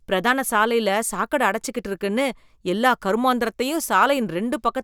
பிரதான சாலைல சாக்கட அடச்சிகிட்டு இருக்குன்னு, எல்லா கருமாந்திரத்தையும் சாலையின் ரெண்டு